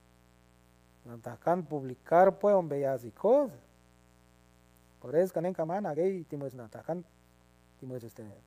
najtajkan publicar pue umbeyuts ikoots por eso caney caman aguey timushñajtajkan timush este